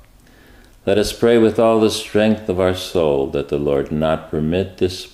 Let us pray with all the strength of our soul that the Lord not permit this